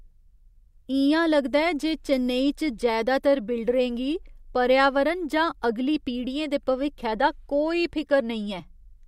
इ'यां लगदा ऐ जे चेन्नई च जैदातर बिल्डरें गी पर्यावरण जां अगली पीढ़ियें दे भविक्खै दा कोई फिकर नेईं ऐ।